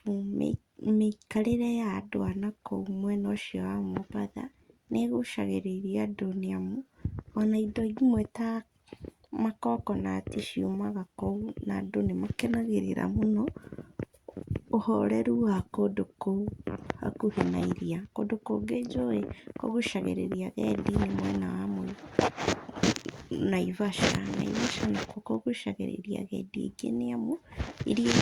mĩikarĩre ya andũ a nakũu mwena ũcio wa Mombatha nĩ ĩgucagĩrĩria andũ nĩ amu ona indo imwe ta makokonati ciumaga na kũu. Na andũ nĩmakenagĩraga mũno ũhoreru wa kũndũ kũu hakuhĩ na iria. Kũndũ kũngĩ njũĩ kũgucagĩrĩria agendi nĩ mwena wa Naivasha. Naivasha nakuo kũgucagĩrĩria agendi aingĩ nĩ amu, iria-inĩ